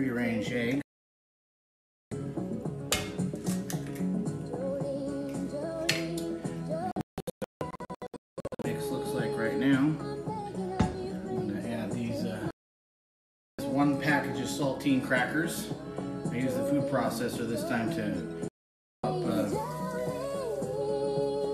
free range eggs. is one package of saltine crackers. I use the food processor this time to up uh,